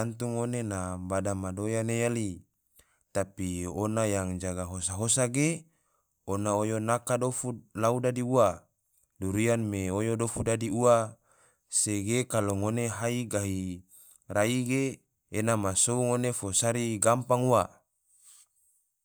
tergantung ngone na bada ma doya ne yali, tapi ona yang jaga hosa-hosa ge, ona oyo naka dofu lau dadi ua, durian me oyo dofu dadi ua, se ge kalo ngone hai gahi rai ge, ena ma sou ngone fo sari gampang ua.